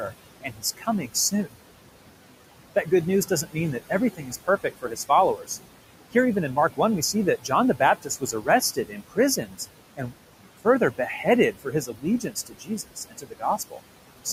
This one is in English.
and He's coming soon. That good news doesn't mean that everything is perfect for His followers. And here, even in Mark 1, we see that John the Baptist was arrested, imprisoned, and further beheaded for his allegiance to Jesus and to the gospel.